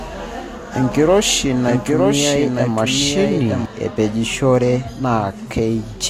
Enkiroishi naaitumiya emashini apejishore naa kJ